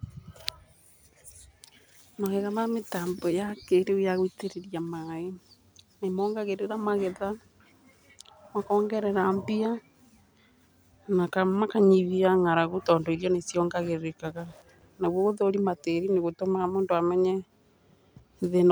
Magetha ma mĩtambo ya kíĩrĩu ya gũitĩrĩria maaĩ, nĩ mongagĩrĩra magetha, makongerera mbia, na makanyihia ng'aragu tondũ irio nĩ ciongarĩkaga. Naguo gũthũrima tĩri nĩ gũtũmaga mũndũ amenye thĩna